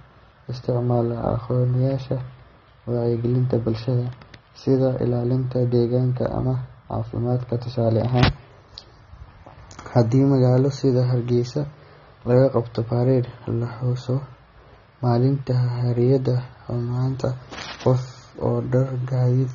isticmaalaa ololayaasha wacyigelinta bulshada sida ilaalinta deegaanka ama caafimaadka. Tusaale ahaan, haddii magaalo sida Hargeysa lagu qabto parade lagu xusayo maalinta xorriyadda, kumannaan qof oo dhar hiddaha